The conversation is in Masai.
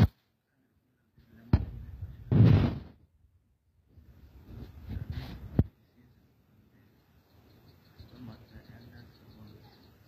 moyian enkosheke najing iloik